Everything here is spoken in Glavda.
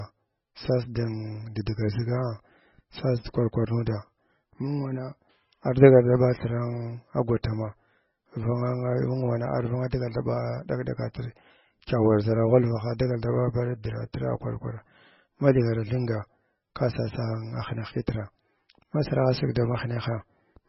sas din diga ʒiga sas du kwar kwar huda wung wana ardagal dab’athra agwatama vanga na mung wana ardagal daɓathira agwatama vanga na mung wang ardagalr da ɓa ɗak-ɗakatr kya ʒara ghwalvaha dagal daɓa dtatra kwar kwara ma thighara thinga kal sasa hineh kitru ma saragh sig dan hineha